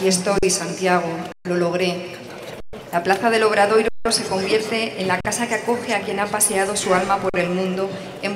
estoy, Santiago, lo logré. La plaza del Obradoiro se convierte en la casa que acoge a quien ha paseado su alma por el mundo en